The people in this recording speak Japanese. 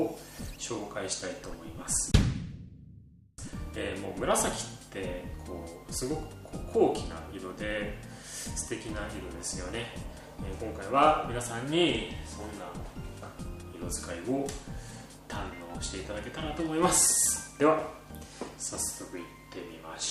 を紹介したいと思います、えー、もう紫ってこうすごくこう高貴な色で素敵な色ですよね、えー、今回は皆さんにそんな色使いを堪能していただけたらと思いますでは早速いってみまし